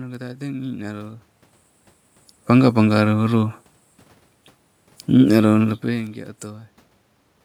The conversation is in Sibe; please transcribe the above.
gawalawainoketai teng niinalo, pangapangalo loo, niinalo pegea otowai